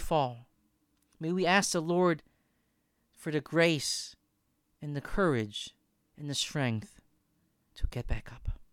fall, may we ask the Lord for the grace and the courage and the strength to get back up.